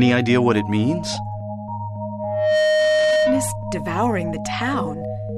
Any idea what it means? Darkness devouring the town?